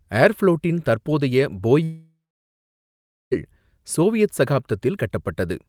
ஏர்ஃப்ளோட்டின் தற்போதைய Boeing Soviet சகாப்தத்தில் கட்டப்பட்டது.